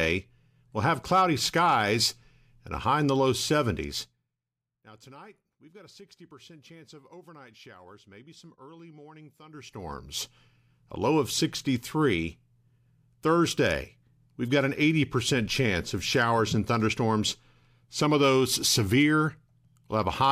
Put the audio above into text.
We'll have cloudy skies and a high in the low 70s. Now, tonight, we've got a 60% chance of overnight showers, maybe some early morning thunderstorms a low of 63. Thursday, we've got an 80% chance of showers and thunderstorms. Some of those severe. We'll have a high